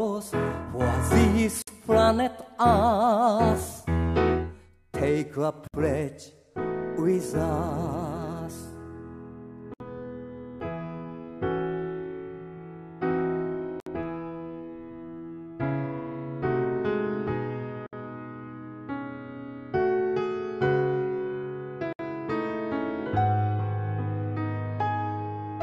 for this planet Earth. Take a pledge with us.